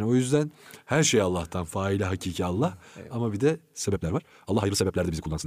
o yüzden her şey Allah'tan. Faili hakiki Allah evet. ama bir de sebepler var. Allah hayırlı sebeplerde bizi kullansın